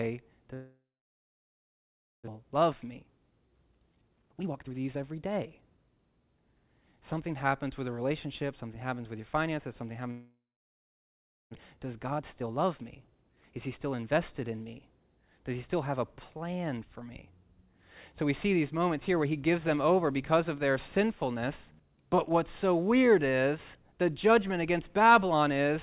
Does love me? We walk through these every day. Something happens with a relationship, something happens with your finances, something happens Does God still love me? Is he still invested in me? Does he still have a plan for me? So we see these moments here where he gives them over because of their sinfulness. But what's so weird is the judgment against Babylon is